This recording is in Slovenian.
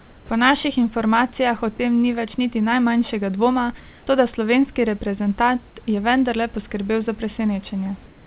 Po naših informacijah o tem ni več niti najmanjšega dvoma, toda slovenski reprezentant je vendarle poskrbel za presenečenje.